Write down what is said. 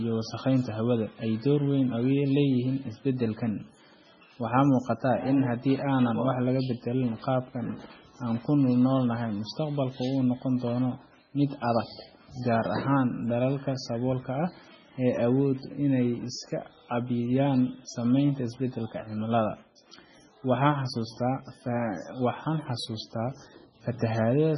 iyo wasakheynta hawada ay door weyn ugu leeyihiin isbeddelkan. Waxaa muuqata in haddii aanan wax ka bedelin qaabka aan u noolnahay, mustaqbalka uu noqon doono mid aad u adag, gaar ahaan dalalka saboolka ah ee aan awoodin inay iska caabiyaan saameynta isbeddelka cimilada.